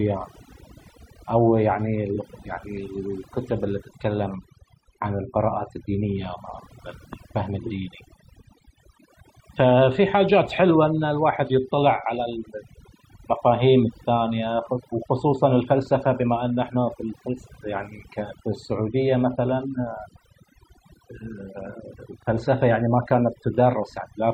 او يعني يعني الكتب اللي تتكلم عن القراءات الدينية وعن الفهم الديني ففي حاجات حلوة أن الواحد يطلع على المفاهيم الثانية خص- وخصوصا الفلسفة بما أن احنا في الفلسفة يعني ك- في السعودية مثلا آه، الفلسفة يعني ما كانت تدرس يعني لا